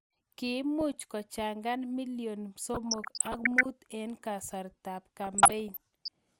Kiimuch kochangan milion somok an muut eng' kasartap kampein